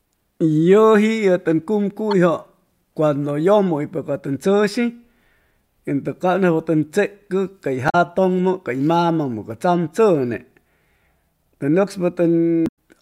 y yʉji ye tʉn cumcuyjʉ cuando yʉmʉ hʉypa ca tʉn chʉshi entʉ cap nʉcspa tʉn checʉ cay jatʉŋmʉ cay mamamʉ ca tzamchʉne nʉcspa tʉn